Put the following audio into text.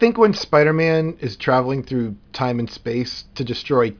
think when Spider Man is traveling through time and space to destroy